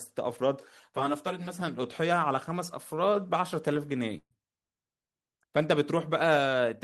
ست أفراد فهنفترض مثلا أضحية على خمس أفراد بعشرة آلاف جنيه فانت بتروح بقى